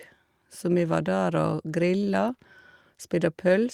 Så vi var der og grilla, spidda pølser.